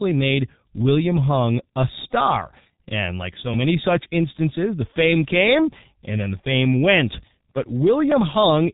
made William Hung a star. And like so many such instances, the fame came and then the fame went. But William Hung